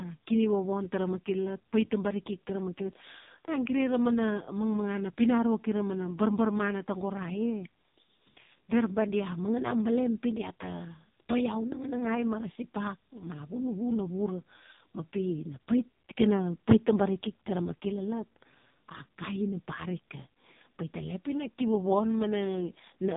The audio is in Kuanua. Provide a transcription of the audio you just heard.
kini vovon tara makilalat, pait tabarikik tara makilalat. Da gire ra mana, a mangmangana, pinarua kaira mana barbarmana tago ra e, dar ba dia mangana melem pi diata, toiau nanganangai mara sipak ma vunuvu na vura. Ma pi na pait tikana, pait tabarikik tara makilalat, a kaina parika. Paitele pina kivovon mana,